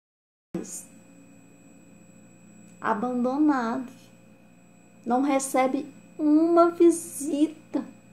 hospitais, abandonados não recebe uma visita.